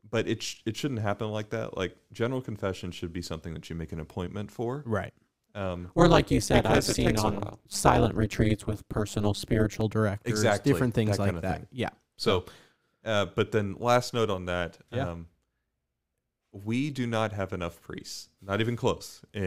but it sh- it shouldn't happen like that like general confession should be something that you make an appointment for right um, or like you said i've seen on silent retreats with personal spiritual directors exactly, different things that like kind of that thing. yeah so uh, but then last note on that yeah. Um, we do not have enough priests not even close